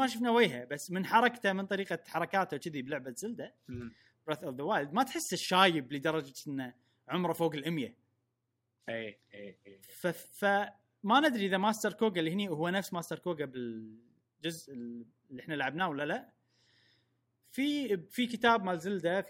ما شفنا وجهه بس من حركته من طريقه حركاته وكذي بلعبه زلده براث اوف ذا وايلد ما تحس الشايب لدرجه انه عمره فوق ال 100 اي اي اي ف, ف ما ندري اذا ماستر كوجا اللي هني هو نفس ماستر كوجا بالجزء اللي احنا لعبناه ولا لا في في كتاب مال زلده في